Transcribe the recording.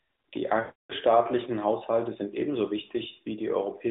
Die einzelstaatlichen Haushalte sind ebenso wichtig wie die europäischen